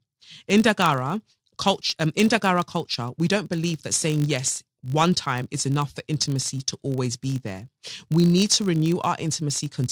In Dagara, culture, um, in Dagara culture, we don't believe that saying yes one time is enough for intimacy to always be there. We need to renew our intimacy